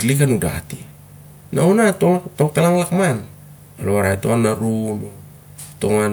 liklik anun dat i. A warai lar na tong an lakaman, tong an